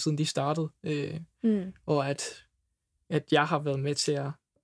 siden de startede. Øh, mm. Og at, at jeg har været med til at,